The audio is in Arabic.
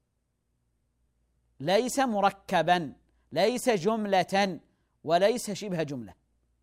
ليس مركبا ليس جمله وليس شبه جمله